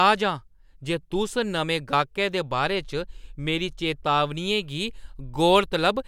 आं जे तुस नमें गाह्कै दे बारे च मेरी चेतावनियें गी गौरतलब